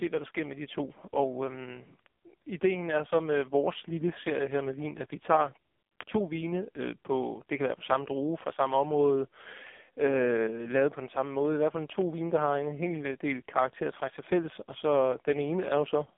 se, hvad der sker med de to, og... Øh, ideen er så med vores lille serie her med vin, at vi tager to vine øh, på, det kan være på samme druge fra samme område, øh, lavet på den samme måde. I hvert fald to vine, der har en hel øh, del karaktertræk til fælles, og så den ene er jo så